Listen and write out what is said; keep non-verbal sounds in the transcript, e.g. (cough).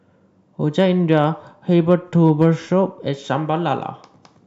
Rojak India Herbal (unintelligible) Soup and Sambal Lala